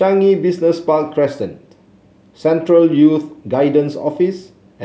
Changi Business Park Crescent Central Youth Guidance Office